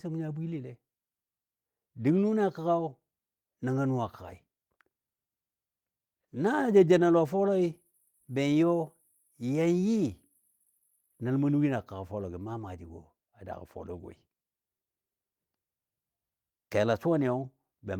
mʊ nya bwilile dəng nʊnɨ a kəggai nəngɔ nʊ a kəggai. Na ja joun a lɔ fɔlɔi ben yɔ yan yɨ nəl munɔ win a kəga fɔlɔgi maa maajigɔ a daagɔ fɔlɔ woi, kela a suwaniyo be n